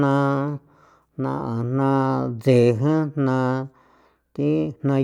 jna jna tsee jan jna thi jna